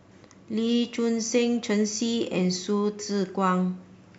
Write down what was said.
Lee Choon Seng Shen Xi and Hsu Tse Kwang